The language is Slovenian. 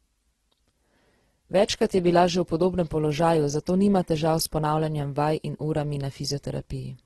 Večkrat je bila že v podobnem položaju, zato nima težav s ponavljanjem vaj in urami na fizioterapiji.